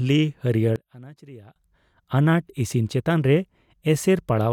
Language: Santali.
ᱟᱦᱹᱞᱤ ᱦᱟᱹᱲᱭᱟᱹᱨ ᱟᱱᱟᱪ ᱨᱮᱭᱟᱜ ᱟᱱᱟᱴ ᱤᱥᱤᱱ ᱪᱮᱛᱟᱱ ᱨᱮ ᱮᱥᱮᱨ ᱯᱟᱲᱟᱣ